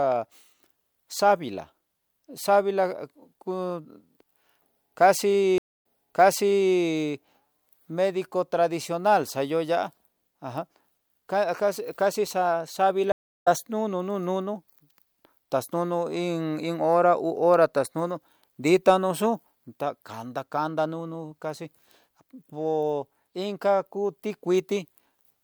xa'á savila savila kú kaxi medico tradicional xayoó ya'á ajan kada ka ka kaxi xa savila taxnunu nu nunu, taxtuno iin hora uu hora taxtuno ditano xud taka takanta nunu kaxi, ko inka ku tikuiti